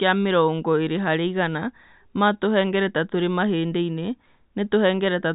kĩa mĩrongo ĩrĩ harĩ igana ma tũhengereta tũrĩ mahĩndĩ-inĩ, nĩ tũhengereta